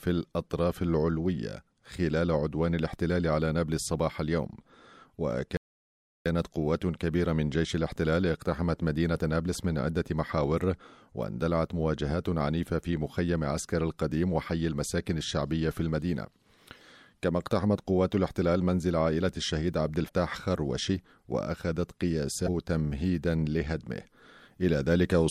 في الاطراف العلويه خلال عدوان الاحتلال على نابلس صباح اليوم وكانت قوات كبيرة من جيش الاحتلال اقتحمت مدينة نابلس من عدة محاور واندلعت مواجهات عنيفة في مخيم عسكر القديم وحي المساكن الشعبية في المدينة كما اقتحمت قوات الاحتلال منزل عائلة الشهيد عبد الفتاح خروشي وأخذت قياساته تمهيدا لهدمه إلى ذلك